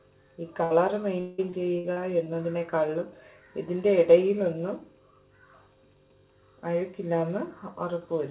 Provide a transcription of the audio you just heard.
ഈ colour maintain ചെയ്യുക എന്നതിനേക്കാളും ഇതിൻ്റെ ഇടയിലൊന്നും അഴുക്കില്ലാന്ന് ഉറപ്പ്